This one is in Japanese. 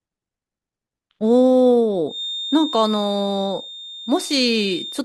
おー、なんかあのーもし、ちょっ